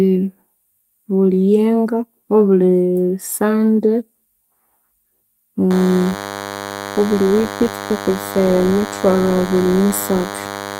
buliyenga, obuli sande obuli wiki thukakolesyaya mithwalhu abiri ni sathu